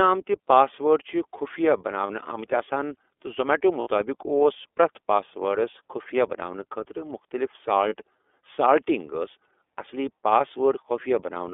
آمٕتہِ password چھِ خُفیہ بناونہٕ آمٕتہِ آسان ، تہٕ زومیٚٹو مُطٲبِق اوس پرٛٮ۪تھ پاس وٲرڈس خٖفیہ بناونہٕ خٲطرٕ مُختٔلِف 'سالٹ'، سالٹِنٛگ ٲس اصلی پاس وٲرڈ خٖفیہ بناونہٕ